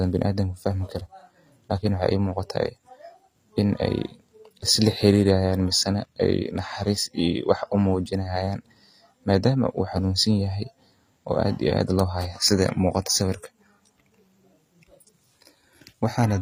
biniadamka mafahmi karaan waxaa dabiici ah in xawayanaha